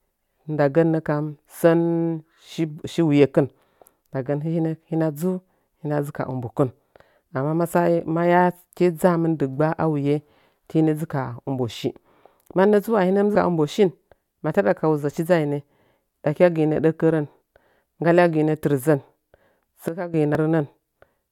ndagən nəkam sənshi wuyekɨn hine hɨna dzu hɨna dzu ka ɨmbkɨn ndama ma sae ma yake dzamɨn dɨggba wuye tinə dzɨ ka ɨmbo shi manə tsu a hinən ɨmbo shi mataɗa ka wuzachi dzainə ɗakyagɨɨnə ɗəkkərən nggalyagɨi nə tɨrzən tsɨkagɨina renən